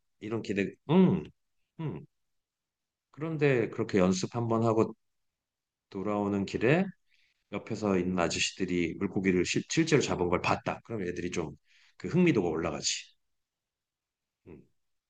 이런 기대. 음, 음. 그런데 그렇게 연습 한번 하고 돌아오는 길에 옆에서 있는 아저씨들이 물고기를 실, 제로 잡은 걸 봤다. 그럼 애들이 좀 그 흥미도가 올라가지. 음,